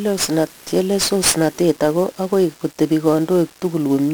chelososnatet ako akoi kotebi kandoik tukulkomye